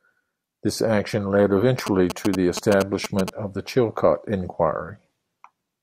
This action led eventually to the establishment of the Chilcot Inquiry.